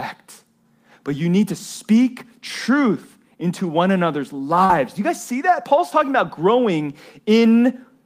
correct. But you need to speak truth into one another's lives. Do you guys see that? Paul's talking about growing in